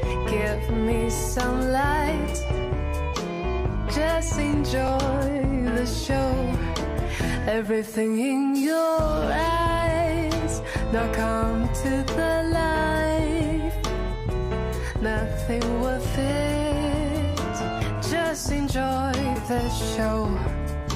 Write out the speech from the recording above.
Give me some light. Just enjoy the show. Everything in your eyes now come to the life. Nothing worth it. Just enjoy the show.